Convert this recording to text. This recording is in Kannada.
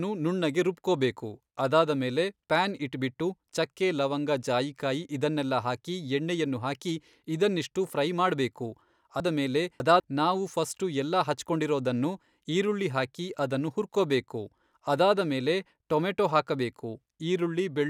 ನುಣ್ಣಗೆ ರುಬ್ಕೊಬೇಕು. ಅದಾದಮೇಲೆ ಪ್ಯಾನ್ ಇಟ್ಬಿಟ್ಟು ಚಕ್ಕೆ ಲವಂಗ ಜಾಯಿಕಾಯಿ ಇದನ್ನೆಲ್ಲ ಹಾಕಿ ಎಣ್ಣೆಯನ್ನು ಹಾಕಿ ಇದನ್ನಿಷ್ಟು ಫ್ರೈ ಮಾಡಬೇಕು. ಅದಾದಮೇಲೆ ನಾವು ಫಸ್ಟು ಎಲ್ಲ ಹೆಚ್ಕೊಂಡಿರೋದನ್ನು, ಈರುಳ್ಳಿ ಹಾಕಿ ಅದನ್ನು ಹುರ್ಕೊಬೇಕು. ಅದಾದಮೇಲೆ ಟೊಮೆಟೊ ಹಾಕಬೇಕು. ಈರುಳ್ಳಿ